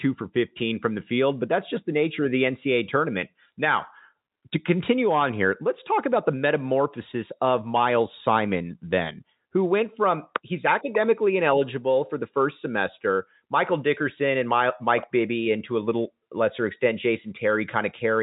two for 15 from the field, but that's just the nature of the NCAA tournament. Now, to continue on here, let's talk about the metamorphosis of Miles Simon then, who went from he's academically ineligible for the first semester, Michael Dickerson and My- Mike Bibby, and to a little lesser extent, Jason Terry kind of carrying